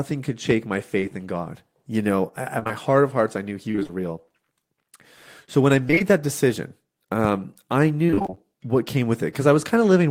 could shake my faith in God. You know, at my heart of hearts, I knew He was real. So when I made that decision, um, I knew what came with it because I was kind of living